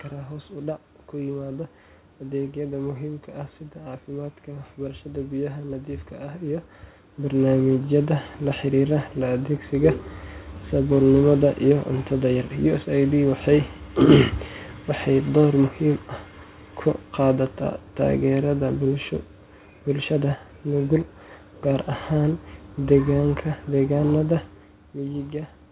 karaa hoos u dhac ku yimaada adeegyada muhiimka ah sida caafimaadka, waxbarashada, biyaha nadiifta ah, iyo barnaamijyada la xiriira la-dagaalanka saboolnimada iyo cunto yari. USAID waxay door muhiim ah ka qaadataa taageerada bulshada nugul, gaar ahaan deegaanada miyiga